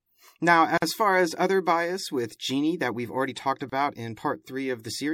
Now, as far as other bias with Gini that we've already talked about in part three of the series,